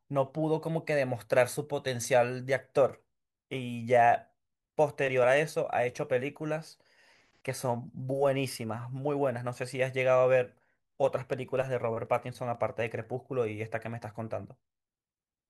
no pudo como que demostrar su potencial de actor. Y ya posterior a eso ha hecho películas. que son buenísimas, muy buenas. No sé si has llegado a ver otras películas de Robert Pattinson aparte de Crepúsculo y esta que me estás contando.